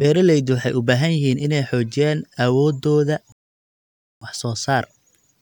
Beeraleydu waxay u baahan yihiin inay xoojiyaan awoodooda wax soo saar.